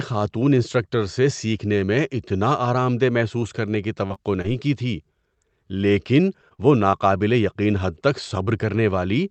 خاتون انسٹرکٹر سے سیکھنے میں اتنا آرام دہ محسوس کرنے کی توقع نہیں کی تھی، لیکن وہ ناقابل یقین حد تک صبر کرنے والی